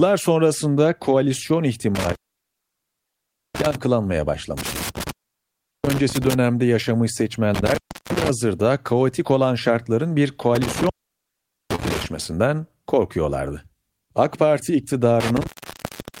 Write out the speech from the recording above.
yıllar sonrasında koalisyon ihtimali yankılanmaya başlamıştı. dönemde yaşamış seçmenler hazırda kaotik olan şartların bir kötüleşmesinden korkuyorlardı. AK Parti iktidarının